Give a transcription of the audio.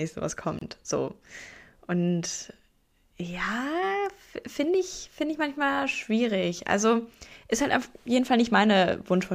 nächste, was kommt. So. Und ja, finde ich, find ich manchmal schwierig. Also ist halt auf jeden Fall nicht meine Wunschvorstellung